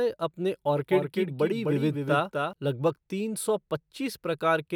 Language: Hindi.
अपने ऑर्किड की बड़ी विविधता, लगभग तीन सौ पच्चीस प्रकार के